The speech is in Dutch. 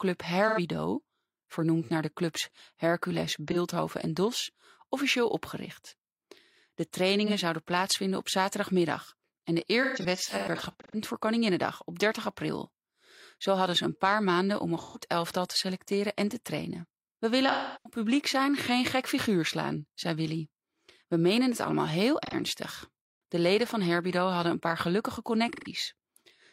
Herbido, vernoemd naar de clubs Hercules, Beeldhoven en DOS, officieel opgericht. De trainingen zouden plaatsvinden op zaterdagmiddag en de eerste wedstrijd werd gepland voor Koninginnedag op 30 april. Zo hadden ze een paar maanden om een goed elftal te selecteren en te trainen. We willen publiek zijn geen gek figuur slaan, zei Willy. We menen het allemaal heel ernstig. De leden van Herbido hadden een paar gelukkige connecties.